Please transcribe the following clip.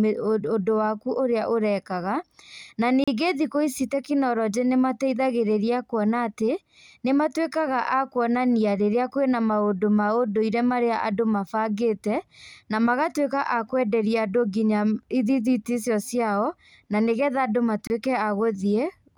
ũndũ waku ũrĩa ũrekaga, na ningĩ thikũ ici tekinoronjĩ nĩmateithagĩrĩria kuona atĩ nĩmatuĩkaga ma kuonania rĩrĩa kwĩna maũndũ ma ũndũire marĩa andũ mabangĩte na magatuĩka akwenderia andũ nginya irithiti icio ciao na nĩgetha andũ matuĩke a gũthie